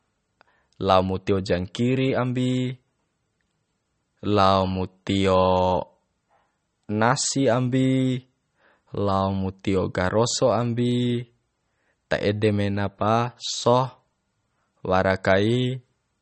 lao mu tio jangkiri ambi lao mu tio nasi ambi laomu tio garoso ambi ta ede mena pa so wara kai